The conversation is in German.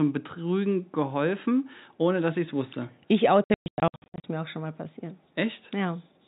zum Betrügen geholfen, ohne dass ich es wusste. Ich oute mich auch, ist mir auch schon mal passiert. Echt? Ja.